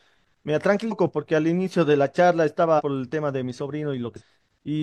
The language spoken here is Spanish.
me ha tranquilizado poco porque al inicio de la charla estaba por el tema de mi sobrino y lo que